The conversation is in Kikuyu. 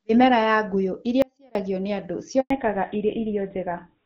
Mĩmera na ngũyũ iria ciaragio nĩ andũ nĩ cionekaga irĩ irio njega.